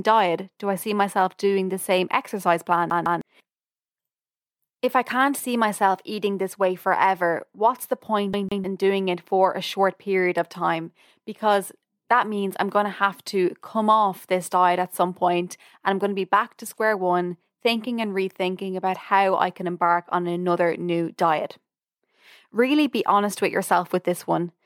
diet? Do I see myself doing the same exercise plan? If I can't see myself eating this way forever, what's the point in doing it for a short period of time? Because that means I'm going to have to come off this diet at some point and I'm going to be back to square one, thinking and rethinking about how I can embark on another new diet. Really be honest with yourself with this one.